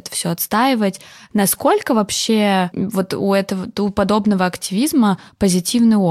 это все отстаивать. Насколько вообще вот у этого у подобного активизма позитивный